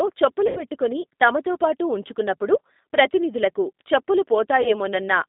చెప్పులు పెట్టుకొని తమతో పాటు ఉంచుకున్నప్పుడు ప్రతినిధులకు చెప్పులు పోతాయేమోనన్న